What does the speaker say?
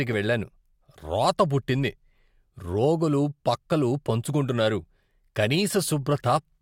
వెళ్లాను, రోత పుట్టింది. రోగులు పక్కలు పంచుకుంటున్నారు, కనీస శుభ్రత